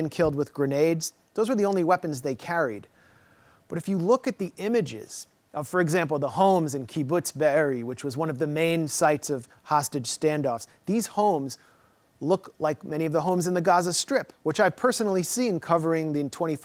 been killed with grenades. Those were the only weapons they carried. But if you look at the images of, for example, the homes in Kibbutz Be'eri, which was one of the main sites of hostage standoffs, these homes look like many of the homes in the Gaza Strip, which I've personally seen covering the 2014